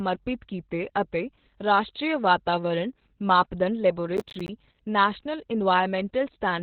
ਸਮਰਪਿਤ ਕੀਤੇ ਅਤੇ ਰਾਸ਼ਟਰੀ ਵਾਤਾਵਰਣਕ ਮਾਪਦੰਡ ਲੈਬੋਰੇਟਰੀ ਨੈਸ਼ਨਲ ਇਨਵਾਇਰਨਮੈਂਟਲ ਸਟੈਂਡਰਡਜ਼